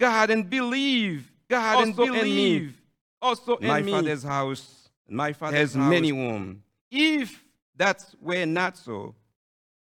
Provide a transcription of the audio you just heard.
God and believe also in me. My father's house has many rooms. If that were not so,